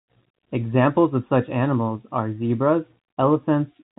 Examples of such animals are zebras, elephants,